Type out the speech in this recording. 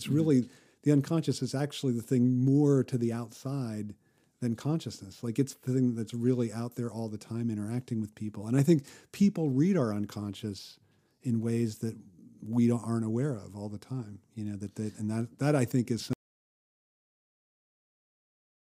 mm-hmm. really mm-hmm. the unconscious is actually the thing more to the outside than consciousness. Like it's the thing that's really out there all the time interacting with people. And I think people read our unconscious in ways that we aren't aware of all the time. You know that, that and that that I think is